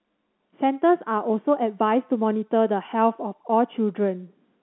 centres are also advised to monitor the health of all children